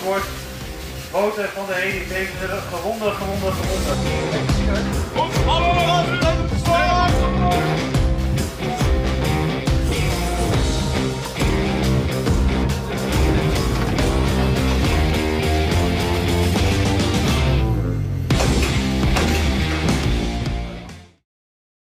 wordt. Motor van de heli tegen gewonden, gewonden, gewonden.